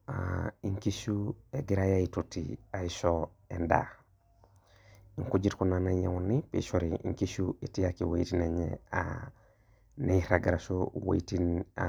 nkishu egirai aitoti aisho endaa ,rkujit kuna oinyanguni peishori nkishu etii ake wuejitin enye niragita ashu